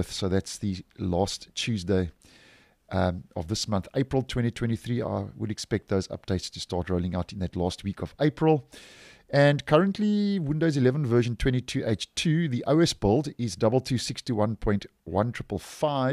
So that's the last Tuesday um, of this month, April 2023. I would expect those updates to start rolling out in that last week of April. And currently, Windows 11 version 22H2, the OS build is 22621.1555.